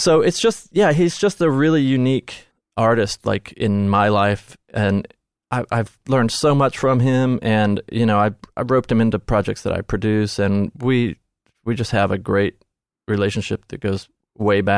so it's just, yeah, he's just a really unique artist, like in my life, and I, have learned so much from him, and you know, I I roped him into projects that I produce, and we we just have a great relationship that goes way